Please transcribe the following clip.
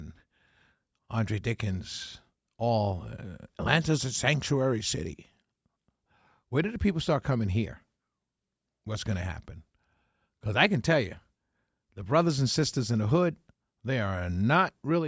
and Andre Dickens. All uh, Atlanta's a sanctuary city. Where did the people start coming here? What's going to happen? Because I can tell you, the brothers and sisters in the hood, they are not really